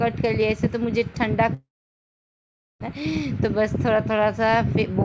cut कर लिया ऐसे तो मुझे ठंडा तो बस थोड़ा थोड़ा सा बहुत